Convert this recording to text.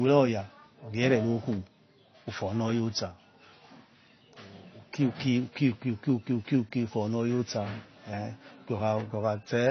eweroya phie rerokhubu ufonoya otsa uki uki uki uki uki ufo onoya otsa uki okhatse